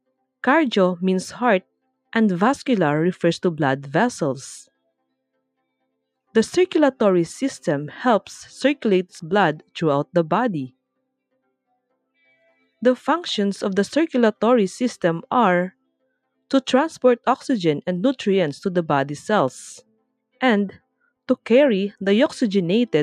Cardio means heart and vascular refers to blood vessels. The circulatory system helps circulate blood throughout the body. The functions of the circulatory system are to transport oxygen and nutrients to the body cells, and to carry deoxygenated